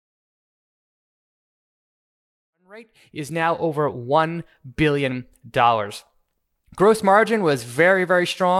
And for the first time, this company's annualized run rate is now over $1 billion. Gross margin was very, very strong,